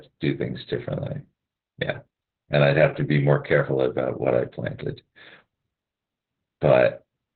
to do things differently. Yeah. And I'd have to be more careful about what I planted. But